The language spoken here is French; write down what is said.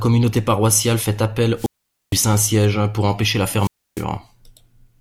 communauté paroissiale fait appel Saint-Siège pour empêcher la fermeture.